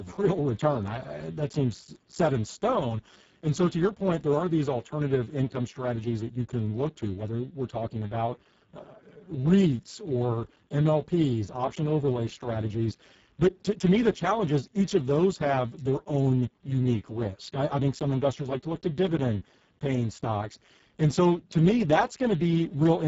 real return. I, I, that seems set in stone. And so, to your point, there are these alternative income strategies that you can look to, whether we're talking about uh, REITs or MLPs, option overlay strategies. But to, to, me, the challenge is each of those have their own unique risk. I, I think some investors like to look to dividend paying stocks. And so to me, that's going to be real